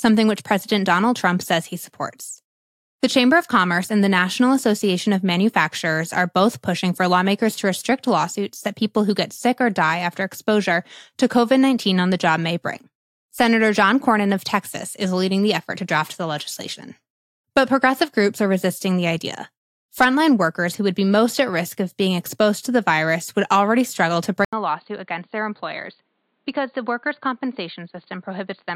something which President Donald Trump says he supports. The Chamber of Commerce and the National Association of Manufacturers are both pushing for lawmakers to restrict lawsuits that people who get sick or die after exposure to COVID 19 on the job may bring. Senator John Cornyn of Texas is leading the effort to draft the legislation. But progressive groups are resisting the idea. Frontline workers who would be most at risk of being exposed to the virus would already struggle to bring a lawsuit against their employers because the workers' compensation system prohibits them